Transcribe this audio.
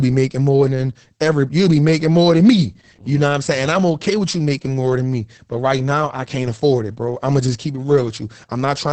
be making more than every you'll be making more than me. You know what I'm saying? And I'm okay with you making more than me. But right now I can't afford it, bro. I'ma just keep it real with you. I'm not trying